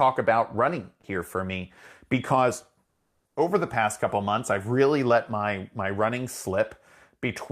talk about running here for me because over the past couple months, I've really let my, my running slip